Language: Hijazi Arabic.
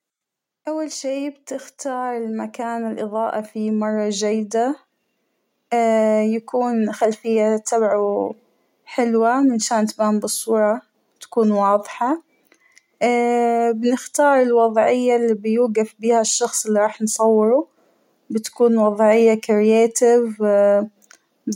أول شى بتختار المكان الإضائة فيه مرة جيدة، ااا-يكون خلفيه تبعوا حلوة مشان تبان بالصورة تكون واضحة ، بنختار الوضعية اللى بيوقف بيها الشخص اللى راح نصوره ، بتكون وضعية كريتف